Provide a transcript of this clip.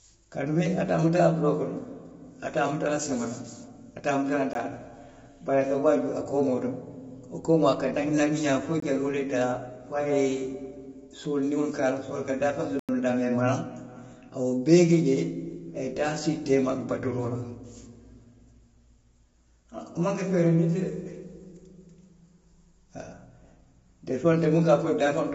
Kaatu niŋ a ye a muta a buloo kono, ate a muta la a siŋo la ate a muta a daa la, bari a ka juo, bo a koomoo to, koomaa a ka nakiŋ nakiŋ ňaamiŋ fo jaloolu ye taa fo a ye soondiŋolu ka a la, a soolata feŋolu minnu la si duŋ noo daamiŋ i ye maraŋ. A ye wo bee ki jee. A ye taa sii teema baturoo la. Ha, wo maŋ ke feerendi ti de, haa. Ntelu faŋolu, ntelu minnu ka a fo daafeŋolu ye